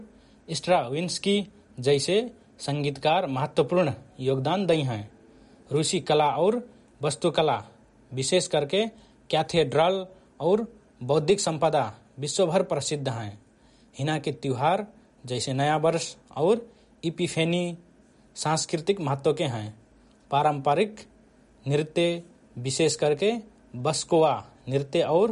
स्ट्राविन्स्की जैसे संगीतकार महत्वपूर्ण योगदान दई हएँ । रुसी कला और वास्तुकला विशेष करके क्याथेड्रल और बौद्धिक सम्पदा विश्वभर प्रसिद्ध हएँ । हिनाके त्युहार जैसे नया वर्ष और इपिफेनी, सांस्कृतिक महत्वके हएँ । पारंपरिक नृत्य, विशेष करके बस्कोवा नृत्य और